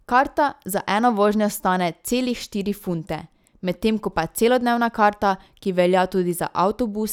Karta za eno vožnjo stane celih štiri funte, medtem ko pa celodnevna karta, ki velja tudi za avtobuse